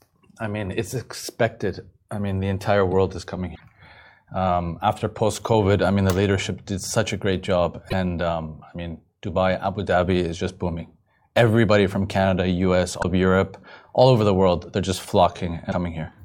I mean, it's expected. I mean, the entire world is coming Um, after post COVID, I mean, the leadership did such a great job. And um, I mean, Dubai, Abu Dhabi is just booming. Everybody from Canada, US, all of Europe, all over the world, they're just flocking and coming here.